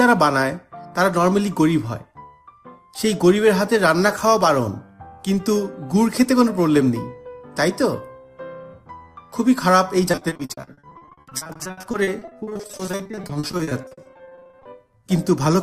যারা বানায় তারা নর্মালি গরিব হয় সেই গরিবের হাতে রান্না খাওয়া বারণ কিন্তু গুড় খেতে কোনো প্রবলেম নেই তাই তো খুবই খারাপ এই জাতের বিচার জাত জাত করে পুরো সোসাইটি আর ধ্বংস হয়ে যাচ্ছে কিন্তু ভালো